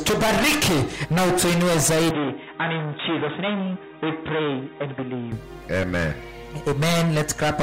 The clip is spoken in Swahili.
Tubariki na utuinue zaidi, and in Jesus name we pray and believe. Amen. Amen. Let's clap